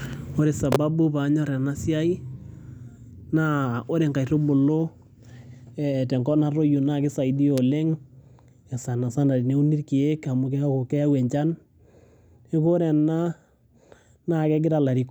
Ore sababu paanyor ena siai naa ore nkaitubulu ee tenkop natoiyo naake isaidia oleng' sana sana eneuni irkeek amu keyau enchan. Neeku ore ena naake egira ilatikok